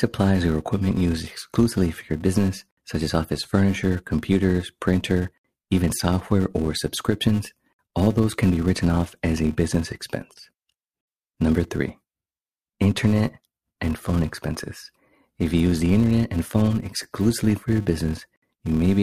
supplies or equipment used exclusively for your business, such as office furniture, computers, printer, even software or subscriptions, all those can be written off as a business expense. Number three, internet and phone expenses. If you use the internet and phone exclusively for your business, you may be